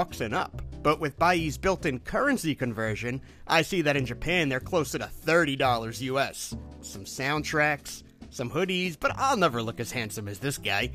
bucks and up, but with Buyee's built-in currency conversion, I see that in Japan they're closer to $30 US. Some soundtracks, some hoodies, but I'll never look as handsome as this guy.